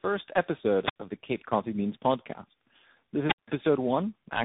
first episode of the Cape Coffee Beans podcast. This episode one.